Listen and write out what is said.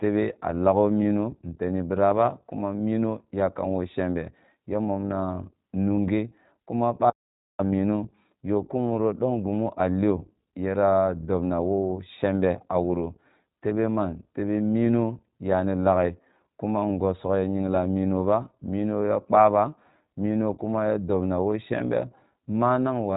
lebea lagho mino nteni bira ba kuma mono yakum wo shebe ya momna nunge kuma ba mino yo kumuro do gimu a loo yara dobna wo shembe a wuro tebe man, tebe mino yani laghe kuma ngosogh ya yingla mino ba mino ya kpa ba mino kuma ya dobna wo shambe manang